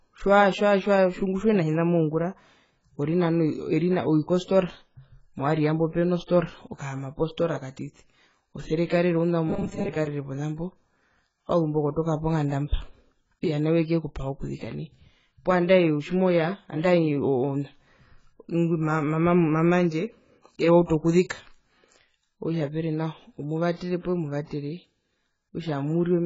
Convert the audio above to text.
tjiwa tjiwa tjiuhina tjina tjimoungura orinana oi kostora mo area mbo peno stora okahaama postora katiti oserekarere ouna mbumamuserekarere ponambo tjiwazumbo kotoka ponganda mba okutja nai wekuyekupaha okuzika nai poo andae tjimoya andae oo oo ona ingwi mama wandje eewautu okuzika okutja peri nawa omuvatere puwemuvatere okutja amuri